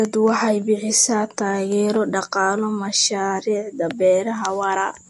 waxay bixisaa taageero dhaqaale mashaariicda beeraha waara.